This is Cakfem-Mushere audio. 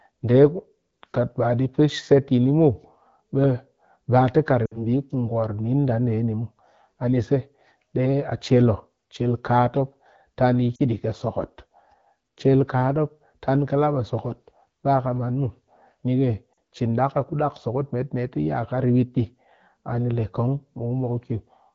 ndee kat ba ɗi pɨ set yini muw ɓe ba ta kat rep mbii ku ngwar nin da ndee ni muw, a ni se ɗe a cel oh cel kat mop. Tan yi ki ɗik a sokot, cel kat mop tan ka lap a sokot ba ka maan muw ni ka cin ɗak aku ɗak sokot met ni ti yaka riɓit ɗi a ni lee kong ɓe ku mba kuki